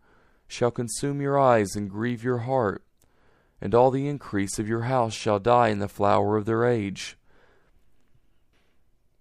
shall consume your eyes and grieve your heart, and all the increase of your house shall die in the flower of their age.